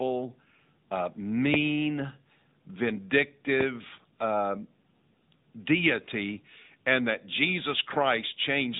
uh, mean, vindictive uh, deity and that Jesus Christ changed